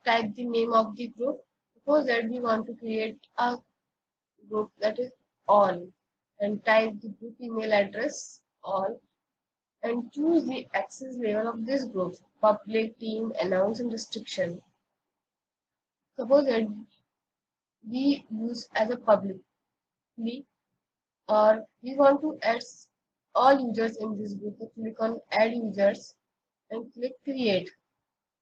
type the name of the group suppose that we want to create a group that is all and type the group email address all and choose the access level of this group public team announce and restriction suppose that we use as a we, or we want to add all users in this group so click on add users and click create